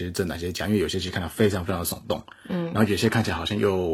是真，哪些是假，因为有些其实看到非常非常的耸动，嗯，然后有些看起来好像又，